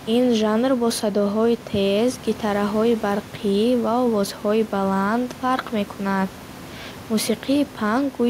Ин жанр бо садоҳои тез, гитараҳои барқӣ ва овозҳои баланд фарқ мекунад. Мусиқии панк